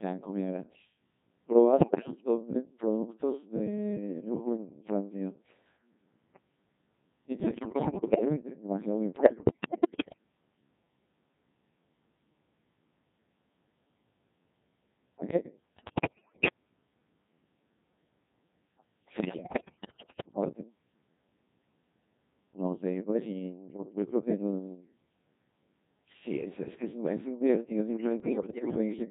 dan comida gratis. Probar el top de productos de lujo en Francia. Y te están pagando probablemente demasiado bien por ello. Eh, ¿A qué? Sí, aparte. No sé, pues sí, yo, yo creo que el- sí, es, es que es, es divertido, simplemente divertido reírse